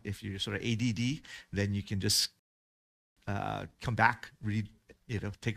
if you're sort of ADD, then you can just uh, come back, read, you know, take